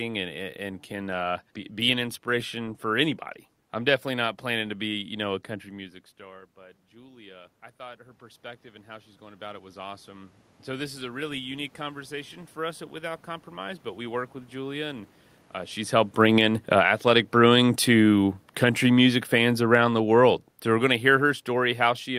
and, and can uh, be, be an inspiration for anybody. I'm definitely not planning to be, you know, a country music star, but Julia, I thought her perspective and how she's going about it was awesome. So this is a really unique conversation for us at Without Compromise, but we work with Julia and uh, she's helped bring in uh, athletic brewing to country music fans around the world. So we're going to hear her story how she amassed